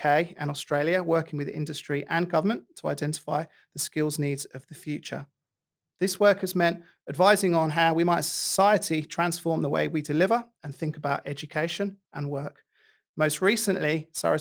UK and Australia, working with industry and government to identify the skills needs of the future. This work has meant advising on how we might as society transform the way we deliver and think about education and work. Most recently, Sara's